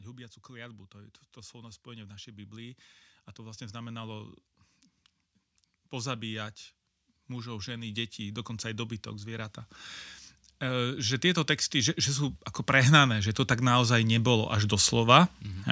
hubiacu kliatbu, to je to, to slovné spojenie v našej Biblii a to vlastne znamenalo pozabíjať mužov, ženy, detí, dokonca aj dobytok, zvieratá. Uh, E, že tieto texty že, že sú ako prehnané, že to tak naozaj nebolo až doslova. Mm-hmm.